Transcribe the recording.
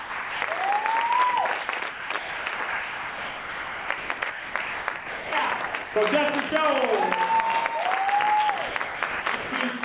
Jesse Jones.